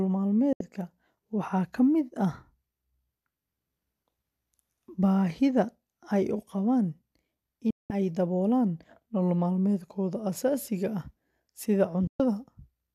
maalmeedka waxaa ka mid ah baahida ay u qabaan in ay daboolaan nolol maalmeedkooda aasaasiga ah sida cuntada,